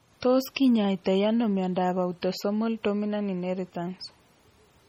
Tos kinyaita ano miondap Autosomal dominant inheritance?